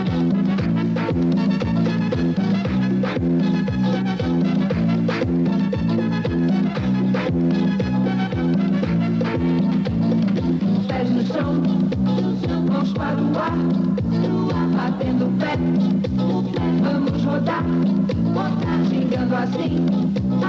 mãos para o ar, batendo o pé, o pé vamos rodar, botar girando assim, assim tá